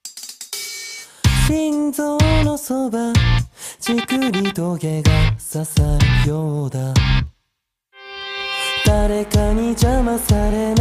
心臓のそばじくりゲが刺さるようだ誰かに邪魔され